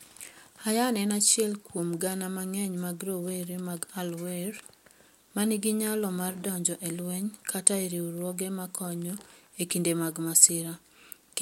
Hayyan en achiel kuom gana mang'eny mag rowere mag Al-Waer ma nigi nyalo mar donjo e lweny kata e riwruoge makonyo e kinde mag masira,